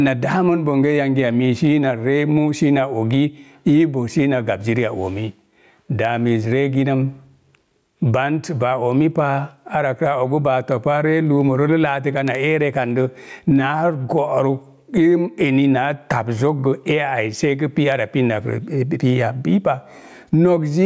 Ana bonge yangi ya mii súna ree mu, sii na ogoii ɓe siina gab ziri ya oomii. Daa miiz ree ginəm, bant baa oomipá, arakrə a ogu baa topa, ree luumoro ree laatək ana e rek’ andə, naa go'rə irəm eni naa taps zok gə eya ai see kə pii ara e pin nak rə ekə piiya, piipa. Nok ziiz